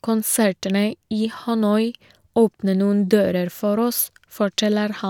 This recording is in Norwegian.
konsertene i Hanoi åpne noen dører for oss, forteller